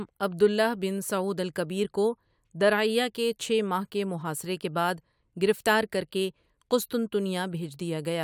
عبداللہ bin Saud Al Kabir کو Diriyah کے چھ ماہ کے محاصرے کے بعد گرفتار کر کے قسطنطنیہ بھیج دیا گیا۔